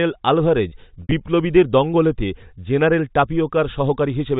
Alvarez "বিপ্লবীদের দঙ্গলে"তে general টাপিওকার সহকারী হিসেবে